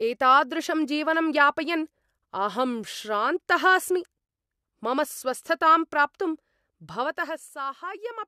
एतादृशं जीवनं यापयन् अहं श्रान्तः अस्मि। मम स्वस्थतां प्राप्तुं भवतः साहाय्यं